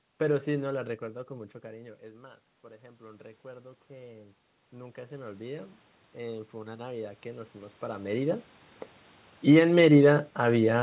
pero sí, no la recuerdo con mucho cariño. Es más, por ejemplo, un recuerdo que nunca se me olvida, eh, fue una Navidad que nos fuimos para Mérida y en Mérida había,